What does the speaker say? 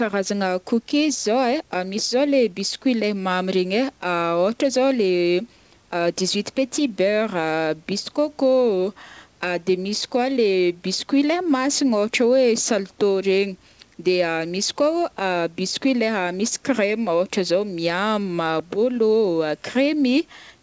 karazagna cookies zao ai, misy zao ai le biscuit leha mamy regny ai, ohatra zao le dix huit petits beurres a, bis côcô, de misy koa le biscuits leha masigny ôhatra hoe salto regny, de misy koa biscuits leha misy crème ôhatra zao miam, bôlô, kremy,